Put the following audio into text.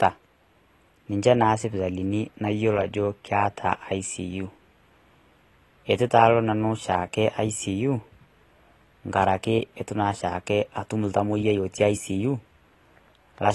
ninche naa isipitalini nayiolo ajo keata ICU. Keitu taa oshiake nanu alo ICU nkaraki eitu naa atum oltamwoiyiai otii ICU,